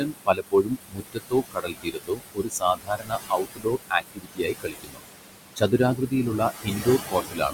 പലപ്പോഴും മുറ്റത്തോ കടൽത്തീരത്തോ ഒരു സാധാരണ ഔട്ട്ഡോർ ആക്റ്റിവിറ്റിയായി കളിക്കുന്നു, ചതുരാകൃതിയിലുള്ള ഇൻഡോർ കോർട്ടിലാണ്